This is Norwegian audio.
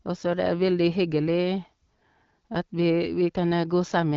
Og så det er veldig hyggelig at vi vi kan gå sammen.